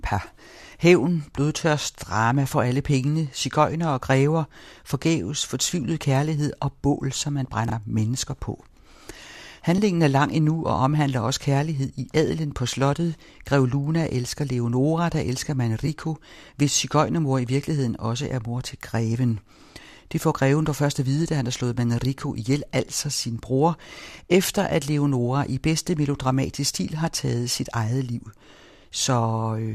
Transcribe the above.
Hævn, blodtørst, drama for alle pengene, cigøjner og græver, forgæves, fortvivlet kærlighed og bål, som man brænder mennesker på. Handlingen er lang endnu og omhandler også kærlighed i adelen på slottet. Grev Luna elsker Leonora, der elsker Manrico, hvis cigøjnermor i virkeligheden også er mor til greven. Det får greven dog først at vide, da han har slået Manrico ihjel, altså sin bror, efter at Leonora i bedste melodramatisk stil har taget sit eget liv. Så, øh,